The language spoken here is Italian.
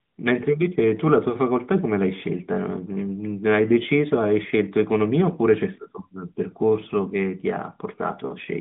Mentre invece tu la tua facoltà come l'hai scelta? Mm, Hai deciso, hai scelto economia oppure c'è stato un percorso che ti ha portato a